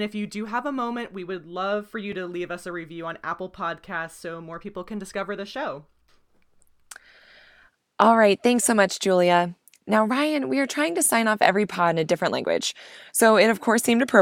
if you do have a moment, we would love for you to leave us a review on Apple Podcasts so more people can discover the show. All right. Thanks so much, Julia. Now, Ryan, we are trying to sign off every pod in a different language. So it, of course, seemed